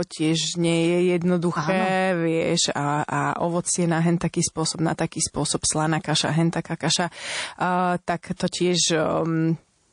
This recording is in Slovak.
tiež nie je jednoduché, Áno. vieš, a, a ovocie na hen taký spôsob, na taký spôsob, slaná kaša, hen taká kaša, uh, tak to tiež... Um,